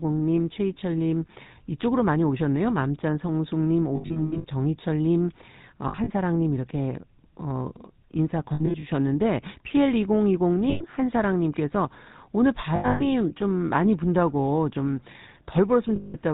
최희철님, 이쪽으로 많이 오셨네요. 맘짠 성숙님, 오직님, 정희철님, 어, 한사랑님 이렇게 어, 인사 건네주셨는데 PL2020님, 한사랑님께서 오늘 바람이 좀 많이 분다고 좀 덜 벌었으면 좋겠다고